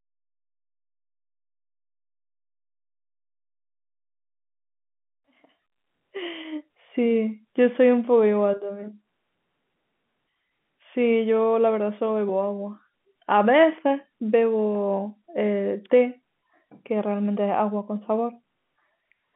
Sí, yo soy un poco igual también. Sí, yo la verdad solo bebo agua. A veces bebo eh, té, que realmente es agua con sabor.